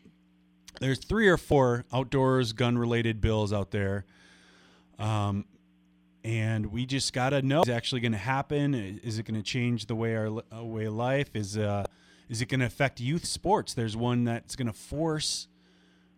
there's three or four outdoors gun related bills out there. Um, and we just got to know actually going to happen? Is it going to change the way our, uh, way of life is? Uh, is it going to affect youth sports? There's one that's going to force